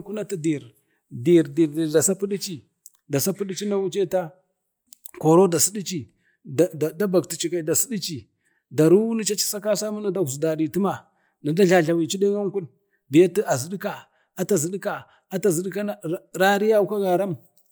anku na ati dir dir dir na dasapidi ci, dasapidi ci na dəbakti nada sidici da runuci na dasi kasamunna dari i tuma na dajlajlawiu nen ankwan na ata jiɗika, ata zidika na rariyen kagaram